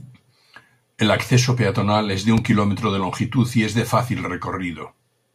El acceso peatonal es de un km de longitud y es de fácil recorrido.